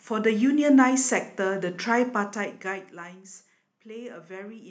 for the unionised sector the tripartite guidelines play a very